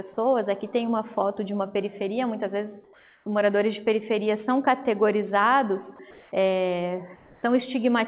pessoas, aqui é tem uma foto de uma periferia, muitas vezes os moradores de periferia são categorizados, é, são